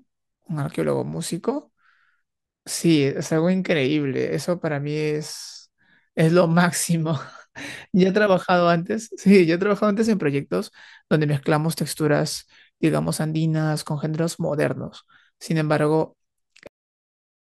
un arqueólogo músico. Sí, es algo increíble. Eso para mí es, es lo máximo. Ya he trabajado antes, sí, yo he trabajado antes en proyectos donde mezclamos texturas, digamos, andinas con géneros modernos. Sin embargo,